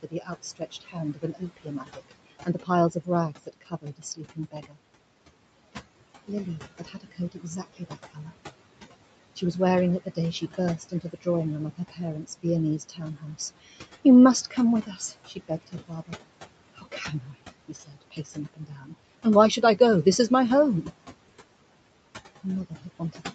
the outstretched hand of an opium addict and the piles of rags that covered a sleeping beggar. Lily had had a coat exactly that colour. She was wearing it the day she burst into the drawing room of her parents' Viennese townhouse. You must come with us, she'd begged her father. How can I? he said, pacing up and down. And why should I go? This is my home. Her mother had wanted to